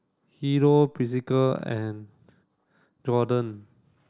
Hideo Priscilla and Jordon